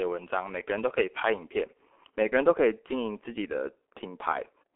文章，每个人都可以拍影片，每个人都可以经营自己的品牌。